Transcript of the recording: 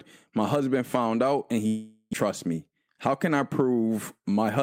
My husband found out and he trust me. How can I prove my